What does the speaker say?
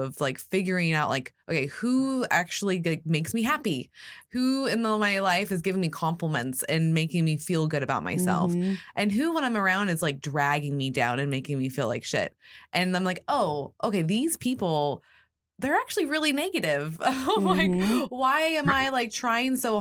of like figuring out like okay who actually like makes me happy, who in the, my life is giving me compliments and making me feel good about myself, mm-hmm. and who when I'm around is like dragging me down and making me feel like shit. And I'm like, oh, okay, these people they're actually really negative. mm-hmm. like, why am I like trying so